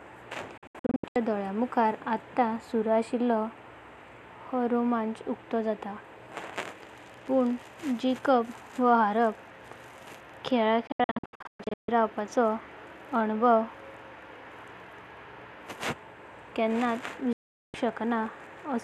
तुमच्या डोल्यां मुखार "आता सुरू अशिल्ल" रोमांच उकतो जाता। पण जिखपाव हारापा, खेळां खेळाका हजीरा रवापाचो अनुभव "केंना विसरू येना